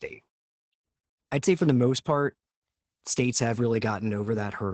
state I'd say for the most part, states have really gotten over that